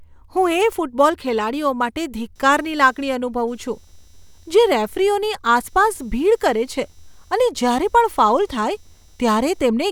હું એ ફૂટબોલ ખેલાડીઓ માટે ધિક્કારની લાગણી અનુભવું છું, જે રેફરીઓની આસપાસ ભીડ કરે છે અને જ્યારે પણ ફાઉલ થાય ત્યારે તેમને